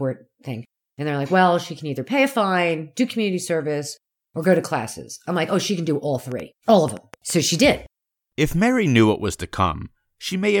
court thing. And they're like, well, she can either pay a fine, do community service, or go to classes. I'm like, oh, she can do all three, all of them. So she did. If Mary knew what was to come, she may